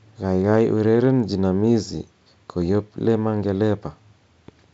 gaigai ureren jinamizi koyob le mangelepa